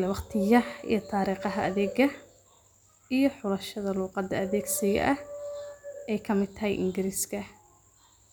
tariqaha adega iyo lugaha kalawudan ee adegsia ey kamid tahay ingiriska.